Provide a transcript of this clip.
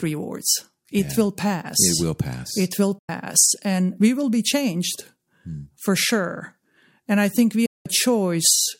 three words: it yeah. will pass. It will pass. It will pass. And we will be changed hmm. for sure. And I think we choice